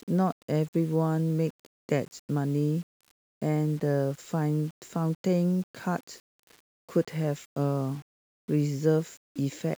not everyone made that money and the find funding cut could have A reserve effect